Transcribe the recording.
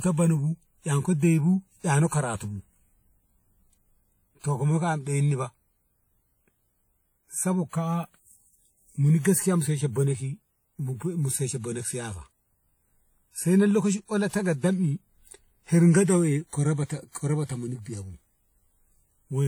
rutabonobu an dei bu eno karatu bu ko ka moi ko ibu ba muni gaskiya mu seshe bone be siyasa saina lokaciola takadda dam i her goda we koraba te koraba te biyamu we